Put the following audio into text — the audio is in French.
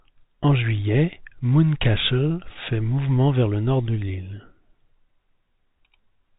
En juillet, Mountcashel fait mouvement vers le nord de l’île.